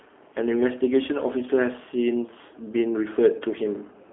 an investigation officer has since been referred to him